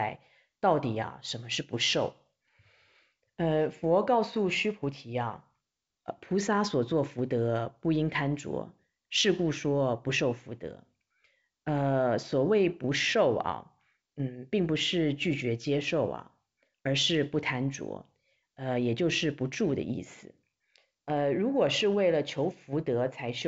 白到底啊什么是不受。呃，佛告诉须菩提啊，菩萨所作福德不应贪着，是故说不受福德。呃，所谓不受啊，嗯，并不是拒绝接受啊。而是不贪着，呃，也就是不住的意思。呃，如果是为了求福德才修